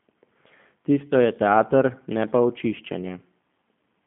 Tisto je teater, ne pa očiščenje.